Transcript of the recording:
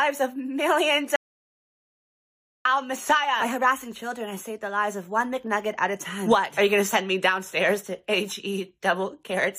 lives of millions of cow messiah. By harassing children, I saved the lives of one McNugget at a time. What? Are you gonna send me downstairs to H-E double carrot